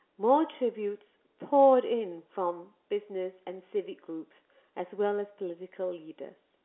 more tributes poured in from business and civic groups as well as political leaders